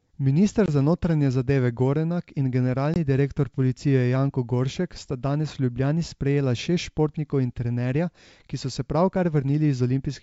Minister za notranje zadeve Gorenak in generalni direktor policije Janko Goršek sta danes v Ljubljani sprejela šest športnikov in trenerja, ki so se pravkar vrnili z olimpijskih